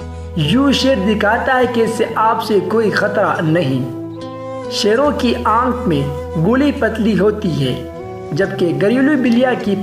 یوں شیر دکھاتا ہے کہ اس سے آپ سے کوئی خطرہ نہیں شیروں کی آنکھ میں گولی پتلی ہوتی ہے جبکہ گریلو بلیا کی